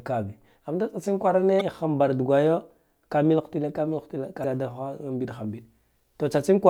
vakagha bi inda tsa tsin kwarane i han bar dugwaya ka mil mitile mil hutka ka sigagha da vakagha da biha bida to tsa tsin